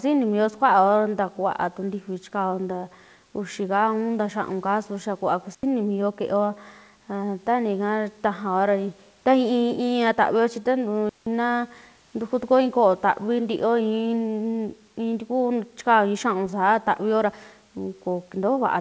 kuxii inii mio sakuaoa ntaa kuaa tuu ntifi chikao ntaa uxii kaa an tu xaaun kaa su xaa kuva kusiji ini mio keeoa, taa ntiika tajaora ta i'i, i'i tavio chi ta inaa ntuku tukuo i ko'o tavintio i'i in ntikuu chikao y xaaun saa tavio ra kookintojo vaa